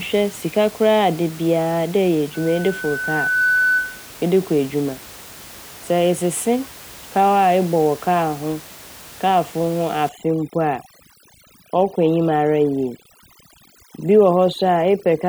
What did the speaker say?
hwɛ sika koraa a dabia dɛ ɛyɛ edwuma yi ɛde fow kar ede kɔ edwuma. Sɛ esese kaw a ebɔ kar ho karfow ho afe mpo a ɔkɔ enyim ara yie. Bi wɔ hɔ so epɛ